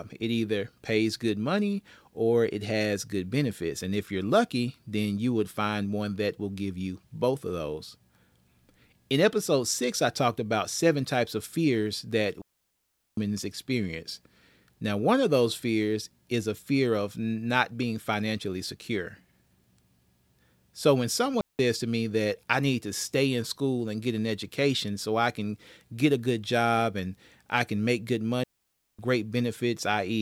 It either pays good money or it has good benefits. And if you're lucky, then you would find one that will give you both of those. In episode six, I talked about seven types of fears that humans experience. Now, one of those fears is a fear of not being financially secure. So when someone says to me that I need to stay in school and get an education so I can get a good job and I can make good money great benefits, i.e.,